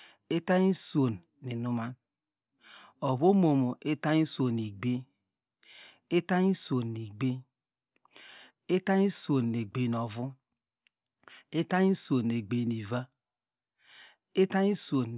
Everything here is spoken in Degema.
itany iswon nu inuman ovu omom mu itany iswon nu inuman ovu omom mu itany iswon mu igbein itany iswon nu igbein igbein itany iswon nu egbem novu itany iswon nu egbein nu iva itany iswon